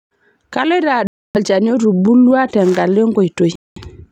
Kaloito olchani otubulua tenkalo enkoitoi.